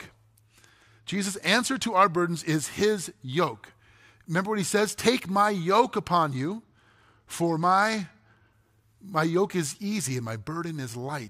Jesus' answer to our burdens is his yoke. Remember what he says? Take my yoke upon you, for my my yoke is easy and my burden is light,